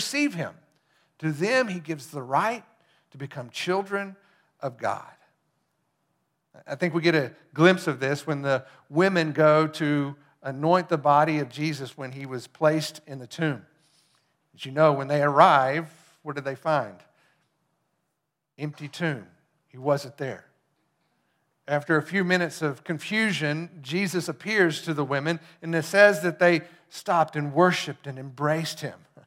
receive him, to them he gives the right to become children of God. I think we get a glimpse of this when the women go to anoint the body of Jesus when he was placed in the tomb. As you know, when they arrive, what did they find? Empty tomb. He wasn't there. After a few minutes of confusion, Jesus appears to the women, and it says that they stopped and worshiped and embraced him.